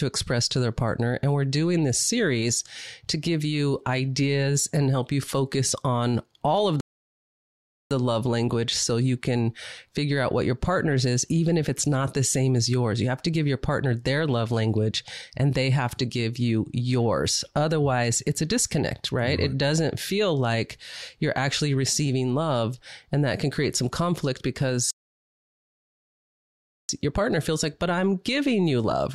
to express to their partner. And we're doing this series to give you ideas and help you focus on all of the love language so you can figure out what your partner's is, even if it's not the same as yours. You have to give your partner their love language and they have to give you yours. Otherwise, it's a disconnect, right? It doesn't feel like you're actually receiving love. And that can create some conflict because your partner feels like, but I'm giving you love,